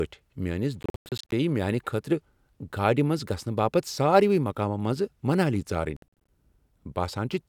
پٲٹھۍ، میٲنِس دوستس پییہِ میانہِ خٲطرٕ گاڑِ منز گژھنہٕ باپت ساروٕے مقامو منزٕمنالی ژارٕنۍ ۔ باسان چُھ